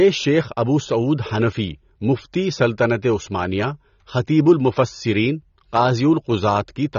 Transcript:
شیخ ابو سعود حنفی مفتیِ سلطنتِ عثمانیہ، خطیبُ المُفَسِّرین، قاضیُ القُضاة کی